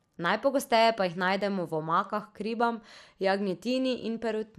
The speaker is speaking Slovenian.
Najpogosteje pa jih najdemo v omakah k ribam, jagnjetini in